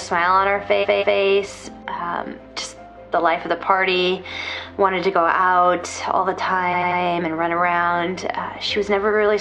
smile on her face, um, just the life of the party, wanted to go out all the time and run around. Uh, she was never really